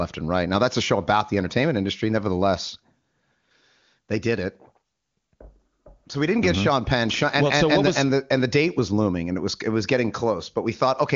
left and right. Now that's a show about the entertainment industry. Nevertheless, they did it. So we didn't get mm-hmm. Sean Penn, and, well, so and, and, was, the, and, the, and the date was looming, and it was it was getting close. But we thought, okay,